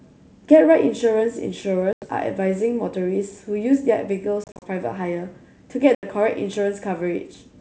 get right insurance Insurers are advising motorists who use their vehicles for private hire to get correct insurance coverage